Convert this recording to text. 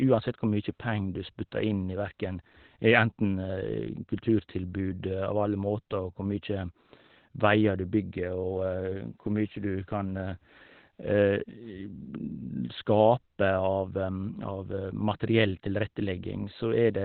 Uansett hvor mye penger du spytter inn i hverken i enten kulturtilbud av alle måter, og hvor mye veier du bygger, og hvor mye du kan skape av av materiell tilrettelegging, så er det...